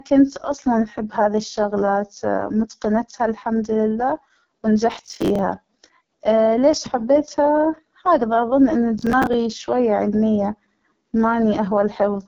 كنت أصلاً أحب هذى الشغلات متقنتها الحمد لله ونجحت فيها ، اا- ليش حبيتها هكذا أظن إن دماغى شوى علمية ، مانى أهوى الحفظ